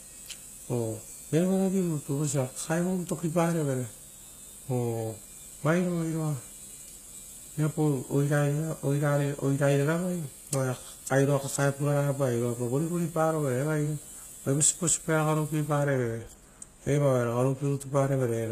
oo vearo a raui rutu vosia kakae urui toriparivere oo vairo aioa viapa oirarava airoa kakae puraraga pai airoapa vorivoripavere evoro. Evo siposipo ia ragai vearopie paivera eva oaia ragai oruopie rutu parevere